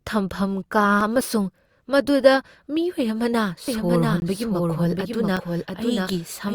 ꯊꯝꯐꯝ ꯀꯥ ꯑꯃꯁꯨꯡ ꯃꯗꯨꯗ ꯃꯤꯑꯣꯏ ꯑꯃꯅ ꯁꯣꯔ ꯍꯣꯟꯕꯒꯤ ꯃꯈꯣꯜ ꯑꯗꯨꯅ ꯑꯩꯒꯤ ꯁꯝ